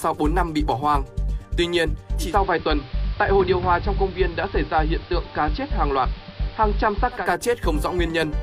sau 4 năm bị bỏ hoang. Tuy nhiên, chỉ sau vài tuần, tại hồ điều hòa trong công viên đã xảy ra hiện tượng cá chết hàng loạt. Hàng trăm xác cá chết không rõ nguyên nhân,